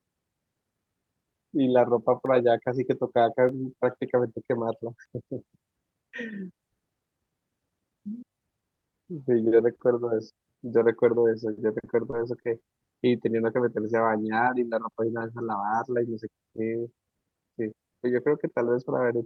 Y la ropa por allá casi que tocaba ca- prácticamente quemarla. Sí, yo recuerdo eso, yo recuerdo eso, yo recuerdo eso que y tenía uno que meterse a bañar y la ropa y la a lavarla y no sé qué, sí. Pues yo creo que tal vez por haber